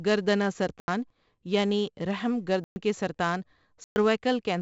گردنہ سرطان یعنی رحم گردن کے سرطان سرویکل کینسر